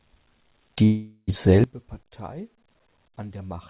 dieselbe Partei an der Macht